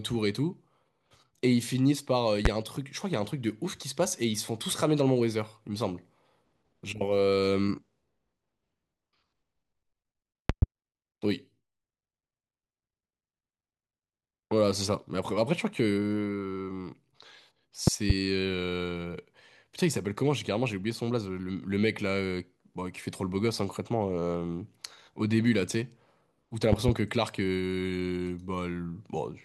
autour et tout. Et ils finissent par. euh, Il y a un truc, je crois qu'il y a un truc de ouf qui se passe et ils se font tous ramer dans le Mont Weather, il me semble. Genre, euh, oui, voilà, c'est ça. Mais après, après, je crois que euh, c'est. euh, Putain, il s'appelle comment? J'ai carrément j'ai oublié son blaze. Le, le mec là, euh, bon, qui fait trop le beau gosse, hein, concrètement, euh, au début là, tu sais. Où t'as l'impression que Clark, euh, bah, elle, bon,